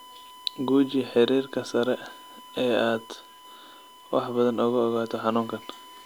Guji xiriirka sare si aad wax badan uga ogaato xanuunkan.